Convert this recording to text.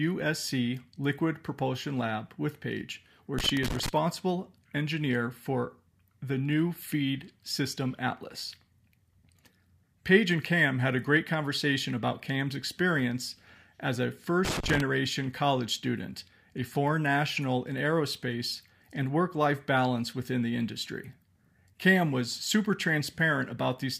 USC Liquid Propulsion Lab with Paige, where she is responsible engineer for the new feed system Atlas. Paige and Cam had a great conversation about Cam's experience as a first generation college student, a foreign national in aerospace, and work life balance within the industry. Cam was super transparent about these